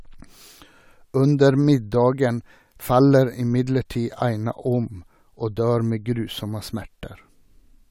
Under middagen faller imidlertid Aina om og dør med grusomme smerter.